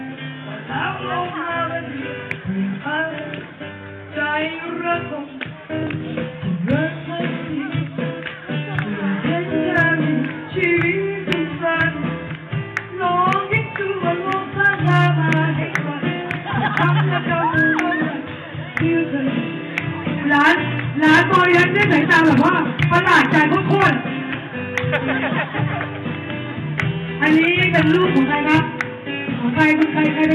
Và sao lâu mà bên mình ăn Cháy rất không Rất mất đi Người đến nhà mình chỉ dùng gian Nó ghét cứ vào ngôn xa ra mà hết rồi Thắm là cao hơn ร้านร้านโบยันได้สายตาแบบว่าประหลาดใจโคตรนอันนี้เป็นรูปของใครครับของใครคุณใครใครเป็